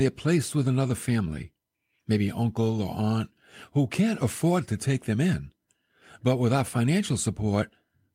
they're placed with another family, maybe uncle or aunt, who can't afford to take them in. But without financial support,